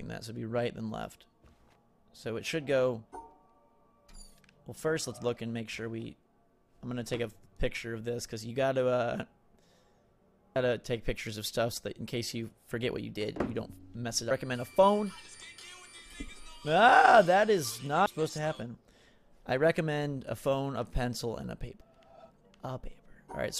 that. So it'd be right, then left. So it should go... Well, first, let's look and make sure we... I'm going to take a picture of this, because you got to... Uh, got to take pictures of stuff so that in case you forget what you did, you don't mess it recommend a phone. Ah, that is not supposed to happen. I recommend a phone, a pencil, and a paper. A paper. All right, so